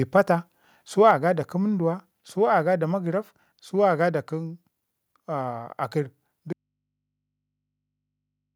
bik pata su a gada kə munduwa su a gada magəraf su a gada kən akər, duk